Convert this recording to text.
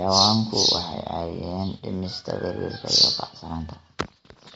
Xayawaanku waxay caawiyaan dhimista welwelka iyo kacsanaanta.